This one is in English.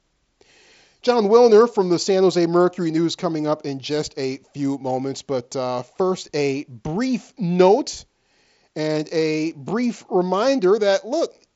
Jon Wilner from the San Jose Mercury News coming up in just a few moments, but uh, first, a brief note and a brief reminder that look,